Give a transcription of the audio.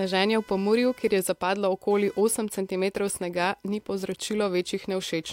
Sneženje v Pomurju, kjer je zapadlo okoli osem centimetrov snega, ni povzročilo večjih nevšečnosti.